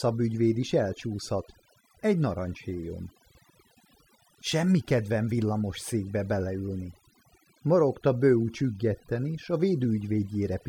ügyvéd is elcsúszhat. Egy narancshéjon. Semmi kedvem villamos székbe beleülni. Morogta Böú csüggetten, és a védőügyvédjére